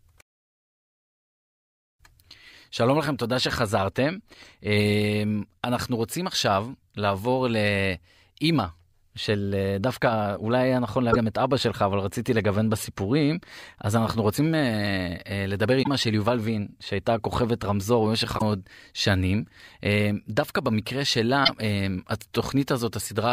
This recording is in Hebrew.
שלום לכם, תודה שחזרתם. אמ, אנחנו רוצים עכשיו לעבור לאימא של אה, דווקא אולי היה נכון להביא גם את אבא שלך אבל רציתי לגוון בסיפורים אז אנחנו רוצים אה, אה, לדבר אימא של יובל וין שהייתה כוכבת רמזור במשך מאוד שנים אמ, דווקא במקרה שלה אמ, התוכנית הזאת הסדרה